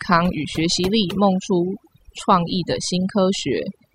康与学习力，梦出创意的新科学；，